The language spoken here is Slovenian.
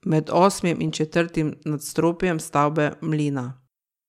Med osmim in četrtim nadstropjem stavbe mlina.